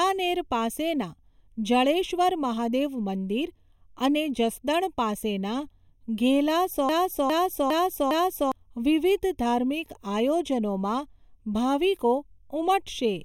વાંકાનેર પાસેના જડેશ્વર મહાદેવ મંદિર, અને જસદણ પાસેના ઘેલા વિવિધ ધાર્મિક આયોજનોમાં ભાવિકો ઉમટશે.